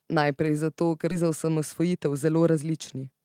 Najprej zato, ker za osamosvojitev zelo različni.